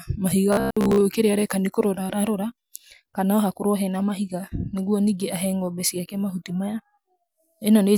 mahiga. Rĩu ũyũ kĩrĩa areka nĩ kũrora ararora ka no hakorwo hena mahiga, nĩguo ningĩ ahe ng'ombe ciake mahuti maya. ĩno nĩ